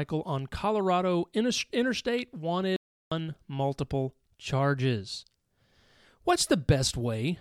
on Colorado interstate wanted on multiple charges. What's the best way